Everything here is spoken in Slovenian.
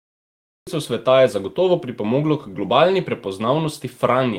sveta je zagotovo pripomoglo k globalni prepoznavnosti Franje.